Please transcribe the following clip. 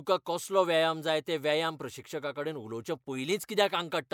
तुका कसलो व्यायाम जाय तें व्यायाम प्रशिक्षकाकडेन उलोवचे पयलींच कित्याक आंग काडटा